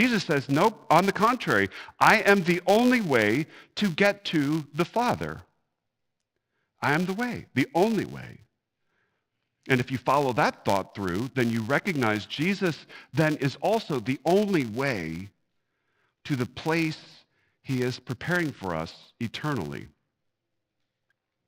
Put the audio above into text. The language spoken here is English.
Jesus says, nope, on the contrary, I am the only way to get to the Father. I am the way, the only way. And if you follow that thought through, then you recognize Jesus then is also the only way to the place he is preparing for us eternally.